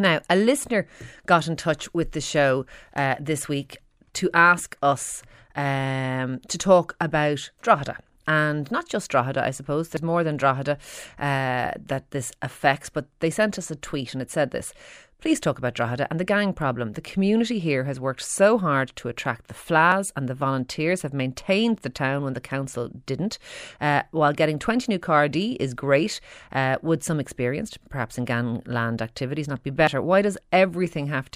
Now, a listener got in touch with the show uh, this week to ask us um, to talk about Drogheda. And not just Drogheda, I suppose. There's more than Drogheda uh, that this affects, but they sent us a tweet and it said this Please talk about Drogheda and the gang problem. The community here has worked so hard to attract the flas, and the volunteers have maintained the town when the council didn't. Uh, while getting 20 new Gardaí is great, uh, would some experienced, perhaps in gangland activities, not be better? Why does everything have to